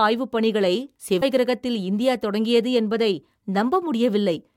ஆய்வுப் பணிகளை செவ்வாய் கிரகத்தில் இந்தியா தொடங்கியது என்பதை நம்ப முடியவில்லை.